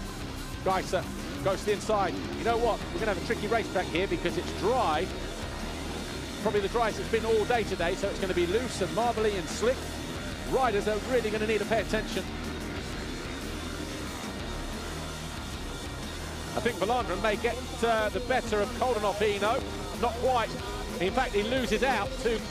Gajser goes to the inside. You know what? We're going to have a tricky race track here because it's dry. Probably the driest it's been all day today, so it's going to be loose and marbly and slick. Riders are really going to need to pay attention. I think Vlaanderen may get uh, the better of Coldenhoff Eno. Not quite. In fact, he loses out to